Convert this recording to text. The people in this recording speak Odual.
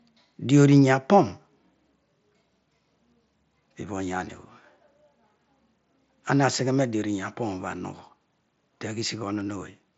diabhiya apound pibha oyamobho anaseghe roa dibhhiyapapa obho awogho taghisigh ohoony